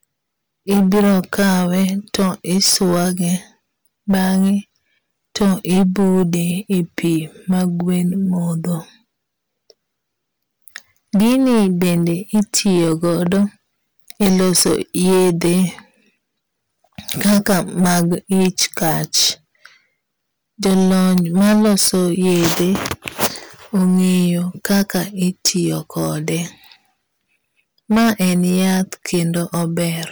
Ibiro kawe to iswage bang'e to ibude e pi ma gwen modho. Gini bende itiyo godo e loso yedhe kaka mag ich kach. Jo lony maloso yedhe ong'eyo kaka itiyo kode. Ma en yath kendo ober.